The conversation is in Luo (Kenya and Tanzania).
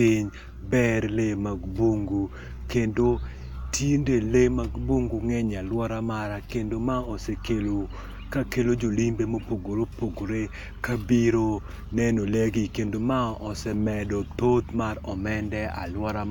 ber lee mag bungu kendo tinde lee mag bingu ng'eny e aluora mara kendo ma osekelo kedo ka kelo jolimbe mopogore opogore kabiro neno lee gi kendo ma ose medo thoth mar omenda e aluora